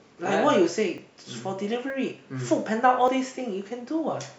like what you say for delivery Food Panda all these thing you can do what